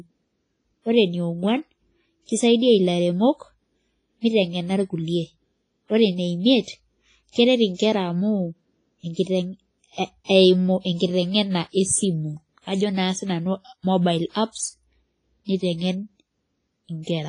ore enionguan kisaidia ilairemok, mitengena ilikulie. ore ene imiet Keret nkera amu, enkiteng',eimu enkiteng'ena esimu, ajo naa sii nanu mobile apps .nitengeni nkera.